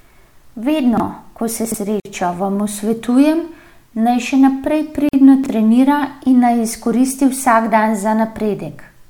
Vedno, ko se srečava, mu svetujem, naj še naprej pridno trenira in naj izkoristi vsak dan za napredek.